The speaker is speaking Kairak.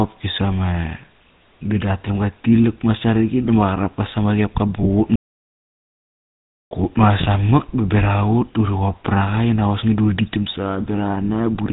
sama meda qatram ga tilak bama saragi dama qarapka sama qepka ba qaqut Kuqut maqa samak berak aut duri qopa raqa inak osni duri daktgam saqa berak ana ba uri